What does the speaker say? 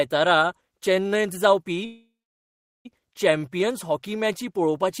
आयतारा चेन्नयंत जावपी चॅम्पियन्स हॉकी मॅची पळोवपाची